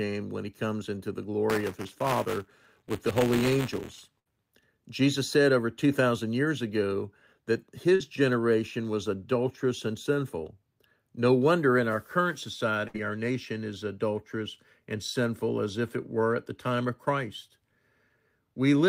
ashamed when he comes into the glory of his Father with the holy angels." Jesus said over 2,000 years ago that his generation was adulterous and sinful. No wonder in our current society our nation is adulterous and sinful as if it were at the time of Christ. We live